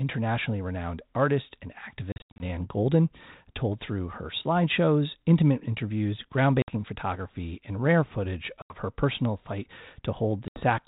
internationally renowned artist and activist Nan Goldin, told through her slideshows, intimate interviews, groundbreaking photography, and rare footage of her personal fight to hold the Sackler